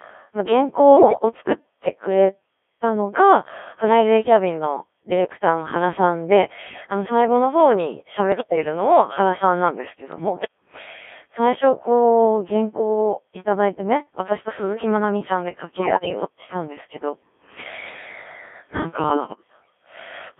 まあ、原稿を作ってくれたのが「フライデーキャビン」のディレクターの原さんであの最後の方に喋っているのを原さんなんですけども最初こう原稿をいただいてね私と鈴木まなみちゃんで掛け合いをしたんですけどなんかす